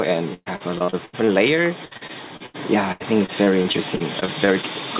and have a lot of different layer. Yeah, I think it's very interesting. A very